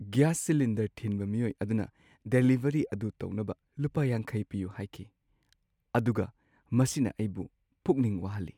Gas cylinder ꯊꯤꯟꯕ ꯃꯤꯑꯣꯏ ꯑꯗꯨꯅ ꯗꯦꯂꯤꯚꯔꯤ ꯑꯗꯨ ꯇꯧꯅꯕ ꯂꯨꯄꯥ ꯵꯰ ꯄꯤꯌꯨ ꯍꯥꯏꯈꯤ ꯑꯗꯨꯒ ꯃꯁꯤꯅ ꯑꯩꯕꯨ ꯄꯨꯛꯅꯤꯡ ꯋꯥꯍꯜꯂꯤ꯫